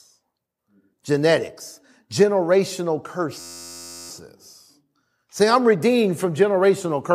genetics, generational curses. Say, I'm redeemed from generational